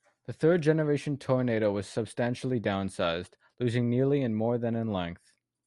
The third generation Toronado was substantially downsized, losing nearly and more than in length.